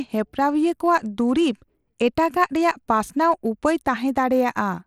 ᱦᱮᱯᱨᱟᱣᱤᱭᱟᱹ ᱠᱚᱣᱟᱜ ᱫᱩᱨᱤᱵ ᱮᱴᱟᱜᱟᱜ ᱨᱮᱭᱟᱜ ᱯᱟᱥᱱᱟᱣ ᱩᱯᱟᱹᱭ ᱛᱟᱦᱮᱸ ᱫᱟᱲᱮᱭᱟᱜᱼᱟ ᱾